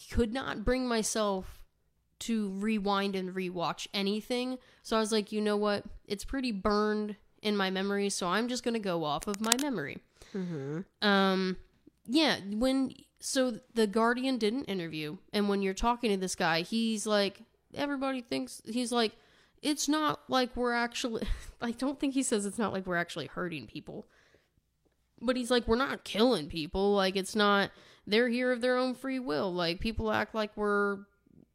could not bring myself to rewind and rewatch anything. So I was like, you know what? It's pretty burned in my memory, so I'm just gonna go off of my memory. Mm-hmm. Um, yeah, when so the Guardian did an interview, and when you're talking to this guy, he's like, everybody thinks he's like, it's not like we're actually. I don't think he says it's not like we're actually hurting people, but he's like, we're not killing people. Like it's not. They're here of their own free will. Like people act like we're.